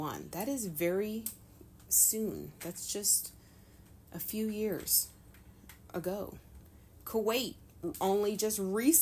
That is very soon. That's just a few years ago. Kuwait only just recently